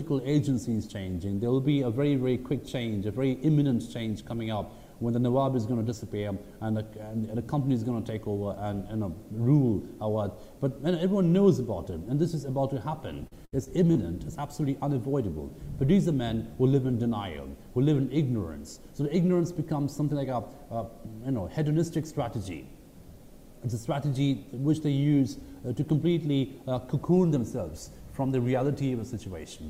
agency is changing. There will be a very, very quick change, a very imminent change coming up when the Nawab is going to disappear and the, and, and a company is going to take over and, and uh, rule Awadh. But and everyone knows about it, and this is about to happen. It's imminent, it's absolutely unavoidable. But these are men who live in denial, who live in ignorance. So the ignorance becomes something like a, a you know, hedonistic strategy. It's a strategy which they use uh, to completely uh, cocoon themselves from the reality of a situation,